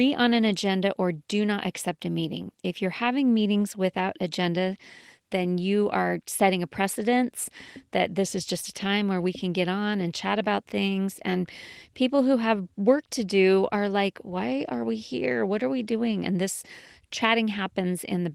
on an agenda or do not accept a meeting. If you're having meetings without agenda, then you are setting a precedence that this is just a time where we can get on and chat about things. And people who have work to do are like, why are we here? What are we doing? And this chatting happens in the